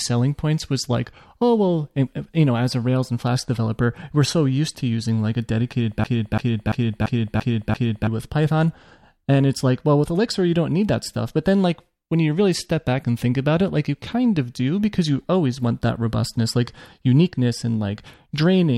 selling points was like, oh well, eh, eh, you know, as a Rails and Flask developer, we're so used to using like a dedicated with Python, and it's like, well, with Elixir you don't need that stuff. But then like when you really step back and think about it, like you kind of do because you always want that robustness, like uniqueness and like draining